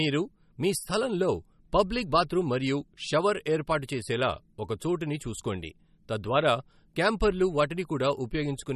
మీరు మీ స్థలంలో పబ్లిక్ బాత్రూమ్ మరియు షవర్ ఏర్పాటు చేసేలా ఒక చోటుని చూసుకోండి, తద్వారా క్యాంపర్లు వాటిని కూడా ఉపయోగించుకునే